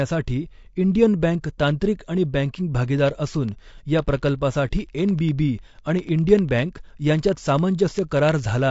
करण्यासाठी इंडियन बँक तांत्रिक आणि बँकिंग भागीदार असून या प्रकल्पासाठी एनबीबी आणि इंडियन बँक यांच्यात सामंजस्य करार झाला